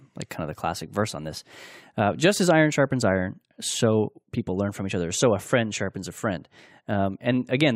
like kind of the classic verse on this. Uh, just as iron sharpens iron, so people learn from each other. So a friend sharpens a friend. Um, and again,